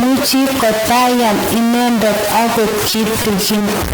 mamuchi kotayan inendet akot kitegen